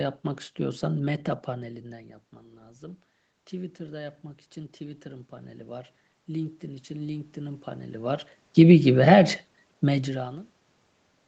yapmak istiyorsan Meta panelinden yapman lazım. Twitter'da yapmak için Twitter'ın paneli var. LinkedIn için LinkedIn'in paneli var gibi gibi her mecranın kendi panelleri